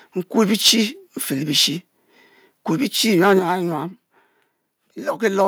nkwe bichi n'fe le'bishi, nkue bechi nyuam nyuam nyuam, nlokilo